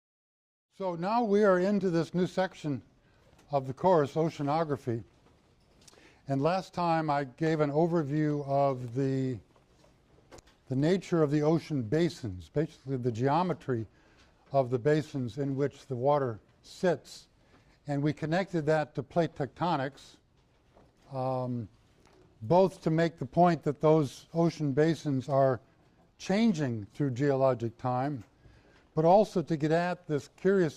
So now we are into this new section of the course, Oceanography. And last time I gave an overview of the, the nature of the ocean basins, basically the geometry of the basins in which the water sits. And we connected that to plate tectonics, um, both to make the point that those ocean basins are changing through geologic time, but also to get at this curious